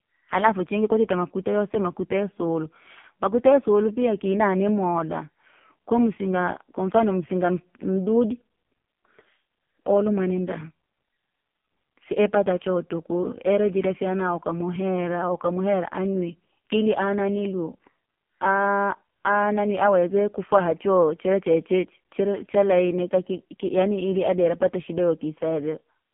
Alafu chingi kwatite makuta yosewa makuta yasulu, makuta ya sulu pia ikina ni moodamada, kwamusinga kwamfano musinga m- mududu, olumwa ni ndaa seipata cho tuku ele jila fyana wakamuhera ukamuhera anywi, ili ananiliuu aaha aaha nanii aweze kufwaha choo chirachee che- chalainika ki- kiyani adirepata shida yokisaidia.